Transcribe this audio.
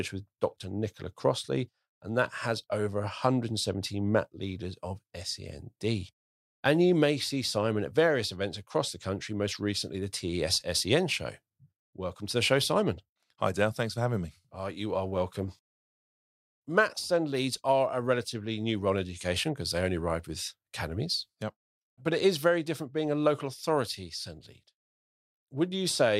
with Dr. Nicola Crossley, and that has over 170 MAT leaders of SEND. And you may see Simon at various events across the country, most recently the TES SEN show. Welcome to the show, Simon. Hi, Dale. Thanks for having me. Uh, you are welcome. Mats and leads are a relatively new role in education because they only arrived with academies. Yep. But it is very different being a local authority send lead. Would you say